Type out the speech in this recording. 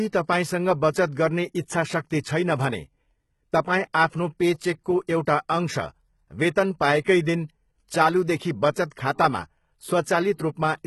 तपाईँसँग बचत गर्ने इच्छाशक्ति छैन भने, तपाईँ आफ्नो पेचेकको एउटा अंश वेतन पाएकै दिन चालुदेखि बचत खातामा स्वचालित रूपमा